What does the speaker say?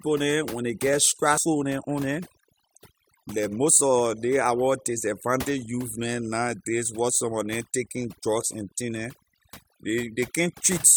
people neh when ley get scratch sore neh on neh like most sor our disadvantage youth neh nowadays where some mor neh taking drugs and thing neh ley ley can’t treat